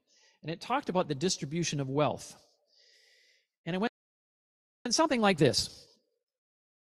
and it talked about the distribution of wealth. And it went something like this